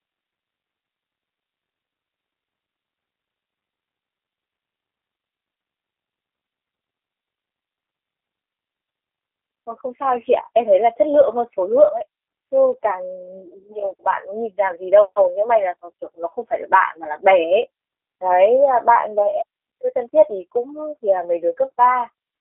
Vâng, không sao chị ạ em thấy là chất lượng hơn số lượng ấy chứ càng nhiều bạn nhìn làm gì đâu nhưng may là nó kiểu nó không phải là bạn mà là bè ấy đấy là bạn bè chưa thân thiết thì cũng thì là mấy đứa cấp ba